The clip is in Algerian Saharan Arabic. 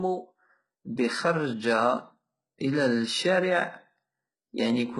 يوم بخرجة الى الشارع يعني يكون